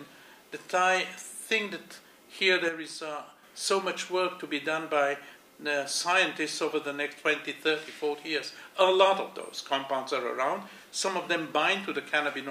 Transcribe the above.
that I think that here there is uh, so much work to be done by uh, scientists over the next 20, 30, 40 years. A lot of those compounds are around. Some of them bind to the cannabinoid